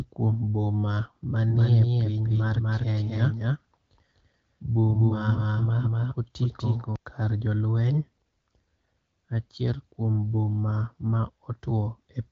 kuom boma manie piny mar Kenya. Boma ma oting'o kar jolweny. Achiel kuom boma ma otwo e